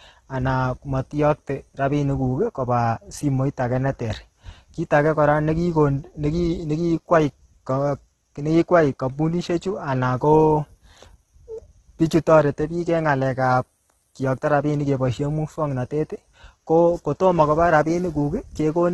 anan matiyokte rabinik kuk koba simoit age ne ter. Kit age kora nekikon neki-nekikwai nekikwai kampunishek chu, anan ko bichu toreti bich eng ng'alekap keyokto rabinik keboisie muswknotet, ko kotomo koba rabinik kuk, kekonin